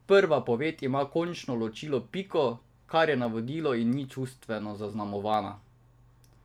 Prva poved ima končno ločilo piko, ker je navodilo in ni čustveno zaznamovana.